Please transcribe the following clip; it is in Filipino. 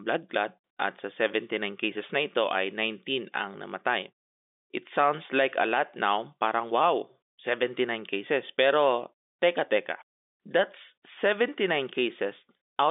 blood clot at sa 79 cases na ito ay 19 ang namatay. It sounds like a lot now, parang wow, 79 cases. Pero teka teka, that's 79 cases